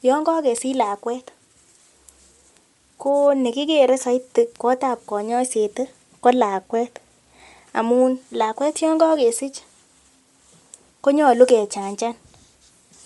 yon kakesich lakwet ko nekikere soiti kotab konyoiset ko lakwet amun lakwet yon kakesich ko nyolu kechanjan